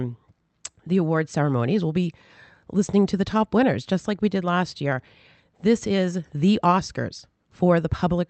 the award ceremonies, we'll be listening to the top winners, just like we did last year. This is the Oscars for the public